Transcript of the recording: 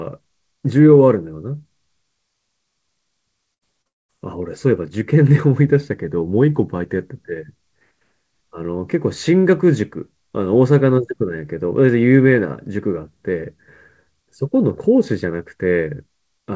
は、需要はあるんだよな。あ、俺、そういえば受験で思い出したけど、もう一個バイトやってて、あの、結構進学塾、あの、大阪の塾なんやけど、有名な塾があって、そこの講師じゃなくて、あ